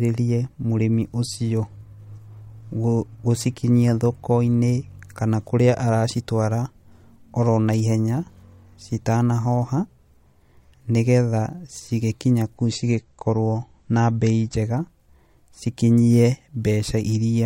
mũrĩmi ũcio gũcikinyia thoko-inĩ, kana kũrĩa aracitwara oronaihenya citanahoha, nĩgetha cigĩkinya kũu cigĩkorwo na mbei njega, cikinyie mbeca iria